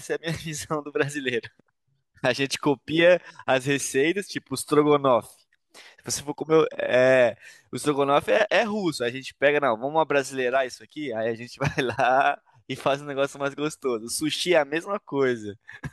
Essa é a minha visão do brasileiro. A gente copia as receitas, tipo o estrogonofe. Se você for comer, o- é, o estrogonofe é, é russo. A gente pega, não, vamos abrasileirar isso aqui, aí a gente vai lá e faz um negócio mais gostoso. O sushi é a mesma coisa.